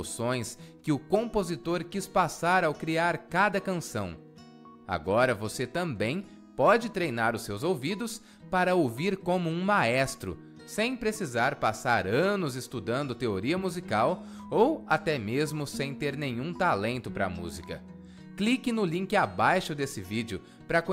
emoções que o compositor quis passar ao criar cada canção. Agora você também Pode treinar os seus ouvidos para ouvir como um maestro, sem precisar passar anos estudando teoria musical ou até mesmo sem ter nenhum talento para música. Clique no link abaixo desse vídeo para